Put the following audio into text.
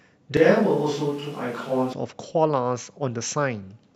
there were also two icons of koalas on the sign